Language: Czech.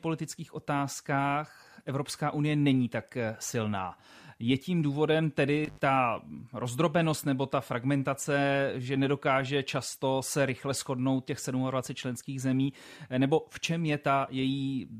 politických otázkách Evropská unie není tak eh, silná. Je tím důvodem tedy ta rozdrobenost nebo ta fragmentace, že nedokáže často se rychle shodnout těch 27 členských zemí, eh, nebo v čem je ta její